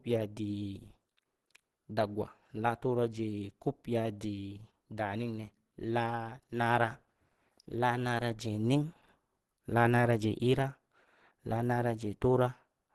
ya di daggwaa, laa tooraa je kub ya di daningne, laa naraa, laa naraa je ning, laa naraa je iiraa, laa naraa je tooraa,